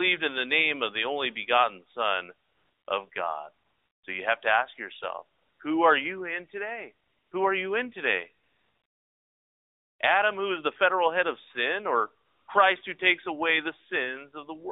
believed in the name of the only begotten Son of God. So you have to ask yourself, who are you in today? Who are you in today? Adam, who is the federal head of sin, or Christ, who takes away the sins of the